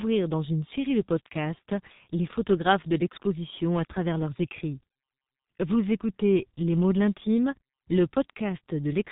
dans une série de podcasts les photographes de l'exposition à travers leurs écrits. Vous écoutez Les mots de l'intime, le podcast de